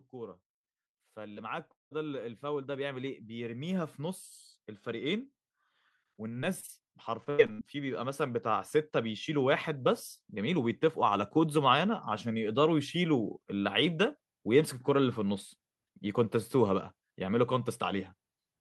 الكوره فاللي معاه الكوره ده ال- الفاول ده بيعمل ايه بيرميها في نص الفريقين والناس حرفيا في بيبقى مثلا بتاع ستة بيشيلوا واحد بس جميل وبيتفقوا على كودز معينة عشان يقدروا يشيلوا اللعيب ده ويمسك الكرة اللي في النص يكونتستوها بقى يعملوا كونتست عليها